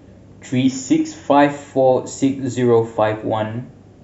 three six five four six zero five one